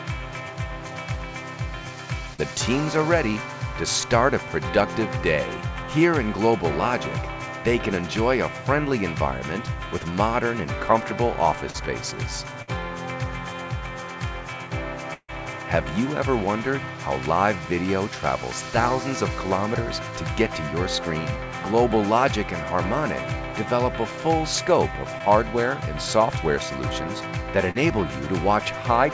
The teams are ready to start a productive day. Here in GlobalLogic, they can enjoy a friendly environment with modern and comfortable office spaces. Have you ever wondered how live video travels thousands of kilometers to get to your screen? GlobalLogic and Harmonic develop a full scope of hardware and software solutions that enable you to watch high-quality